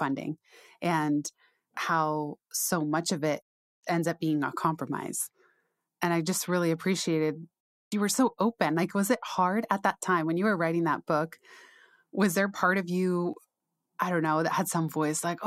funding and how so much of it ends up being a compromise. And I just really appreciated you were so open. Like, was it hard at that time when you were writing that book? Was there part of you, I don't know, that had some voice like,